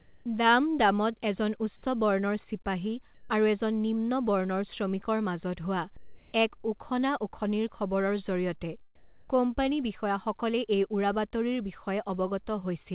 ডাম ডামত এজন উচ্চ বৰ্ণৰ চিপাহী আৰু এজন নিম্ন বৰ্ণৰ শ্ৰমিকৰ মাজত হোৱা এক উখনা উখনিৰ খবৰৰ জৰিয়তে কোম্পানী বিষয়াসকলে এই উৰাবাতৰিৰ বিষয়ে অৱগত হৈছিল।